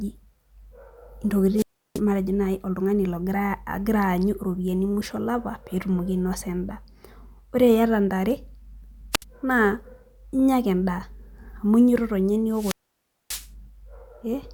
ntokitin matejo naai oltung'ani ogira aanyu iropiyaini emusho olapa pee enya endaa ore ntare naa inya ake endaa amu inyiototo ninye niok kule.